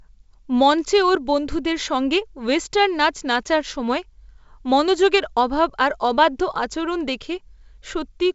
মঞ্চে ওর বন্ধুদের সঙ্গে ওয়েস্টার্ন নাচ নাচার সময় মনোযোগের অভাব আর অবাধ্য আচরণ দেখে সত্যিই